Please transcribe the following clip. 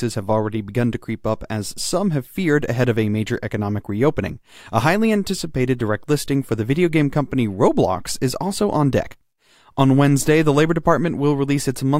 have already begun to creep up, as some have feared ahead of a major economic reopening. A highly anticipated direct listing for the video game company Roblox is also on deck. On Wednesday, the Labor Department will release its